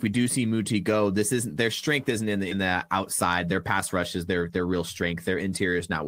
we do see Muti go, this isn't their strength. Isn't in the in the outside. Their pass rush is their their real strength. Their interior is not